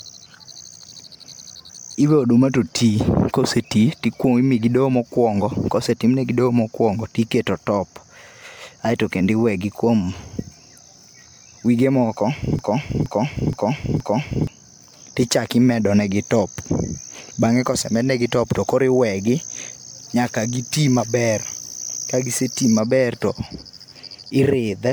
iweyo oduma to tii. Kosetii timiyogi doyo mokuongo. Kosetim nigi doyo mokuongo to iketo top aeto kendo iwegi kuom wige moko. to ichako imedo negi top. Bang'e kosemed negi top to koro iwegi, nyaka giti maber. Ka giseti maber to iridhe,